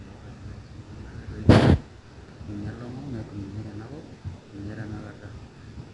and no